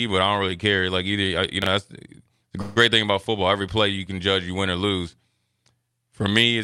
but I don't really care. Like either, you know, that's the great thing about football. Every play you can judge you win or lose. For me, it's